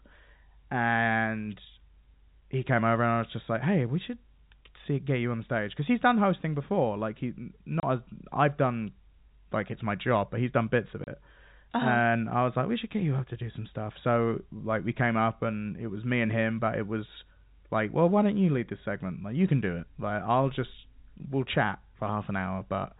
and he came over and I was just like hey we should see get you on stage because he's done hosting before like he not as I've done like it's my job but he's done bits of it uh-huh. and I was like we should get you up to do some stuff so like we came up and it was me and him but it was like well why don't you lead this segment like you can do it like I'll just we'll chat for half an hour, but